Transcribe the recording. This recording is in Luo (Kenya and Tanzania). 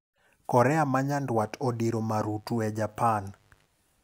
Korea ma nyandwat odiro marutu e Japan